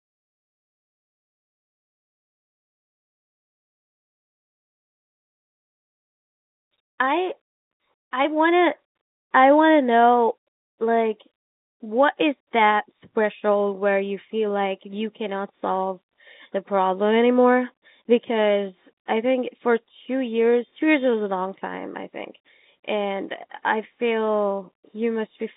I I wanna I wanna know like what is that threshold where you feel like you cannot solve the problem anymore? Because I think for two years, two years is a long time, I think. And I feel you must be